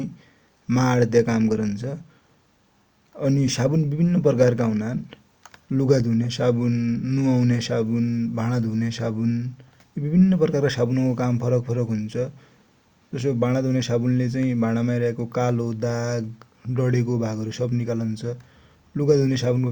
मार्ने काम गरन्छ। अनि साबुन बिभिन्न प्रकार का हुनान, लूगा धुने साबुन, नुहाउने साबुन, भाडा धुने साबुन, यि बिभिन्न साबुन को काम गर्ने तरिका फरकफरक हुन्छ। जसो भाडा धुने साबुन ले भाडा म रहेको कालो दाग, डडेको भाग हरु सब निकालन्छ। लुगा धुने साबुन को